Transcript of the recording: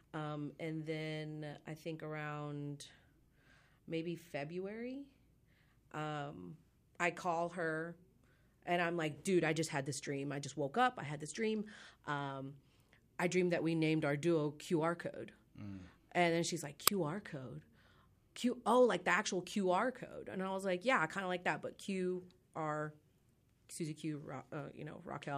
um, and then I think around maybe February, um, I call her, and I'm like, "Dude, I just had this dream. I just woke up. I had this dream. Um, I dreamed that we named our duo QR Code." Mm. And then she's like, "QR Code." Q oh like the actual QR code and I was like yeah kind of like that but Q R Susie Q uh, you know Raquel